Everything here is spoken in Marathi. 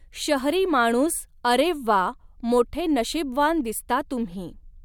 शहरी माणूस अरे वाः मोठे नशीबवान दिसता तुम्ही.